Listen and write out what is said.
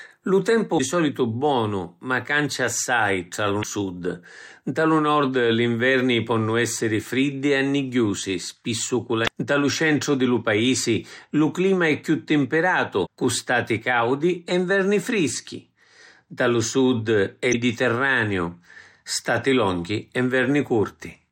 Lu tempu di solitu bonu, ma cancia assai tra lu Sud. Nta lu Nord li nverni ponnu essiri friddi e annigghiusi, spissu cu la Nta lu centru di lu Paisi lu clima è chiù timpiratu, cu stati caudi e nverni frischi. Nta lu Sud e miditirraniu: stati longhi e nverni curti.